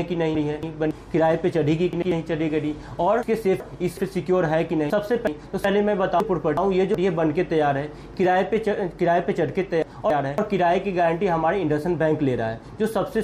कि नहीं बनी है किराए पे चढ़ेगी कि नहीं चढ़ेगी और इसके सेफ सिक्योर है कि नहीं तो सबसे पहले मैं बताऊँ ये जो प्रॉपर्टी है बन के तैयार है किराए पे किराए पे चढ़ के तैयार है और किराए की गारंटी हमारे इंडसन बैंक ले रहा है जो सबसे